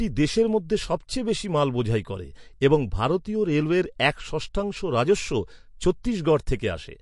দেশের মধ্যে সবচেয়ে বেশি মাল বোঝাই করে এবং ভারতীয় রেলওয়ের এক ষষ্ঠাংশ রাজস্ব ছত্তিশগড় থেকে আসে।